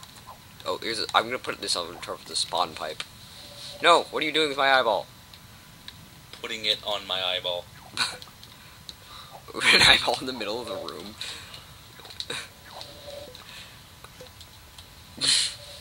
Oh, here's a, I'm gonna put this on top of the spawn pipe. No, what are you doing with my eyeball? Putting it on my eyeball. an eyeball in the middle of the room.